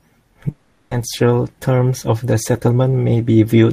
essential terms of the settlement may be viewed